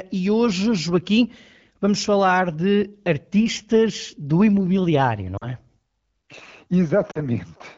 e hoje, Joaquim, vamos falar de artistas do imobiliário, não é? Exatamente.